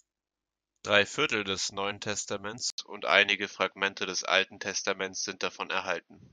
Dreiviertel des Neuen Testaments und einige Fragmente des Alten Testaments sind davon erhalten.